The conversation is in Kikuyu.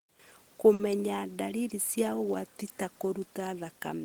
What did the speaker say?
Kũmenya ndariri cia ũgwati ta kũruta thakame